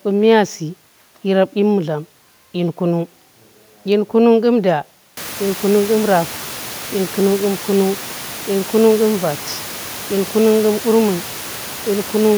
qum myazi, dyirap qum mudlam, ndiri kunung. Dyiri kunung qum de, dyari ku nung qum rap, dyiri kunung, qum kunung,. dyiri kunung dum vat, dyri kunung, qunqurmin dyiri kunung